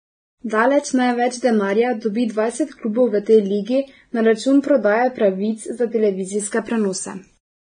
Daleč največ denarja dobi dvajset klubov v tej ligi na račun prodaje pravic za televizijske prenose.